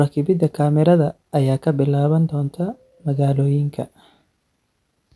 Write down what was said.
rakibida kameradaha ayaa ka bilaaban doona magaalooyinka.